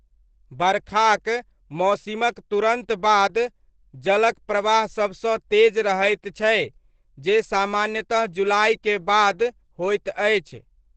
बरखाक मौसिमक तुरत बाद जलक प्रवाह सबसँ तेज रहैत छै जे सामान्यतः जुलाइक बाद होइत अछि।